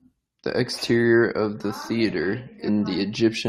The exterior of the theatre in the Egyptian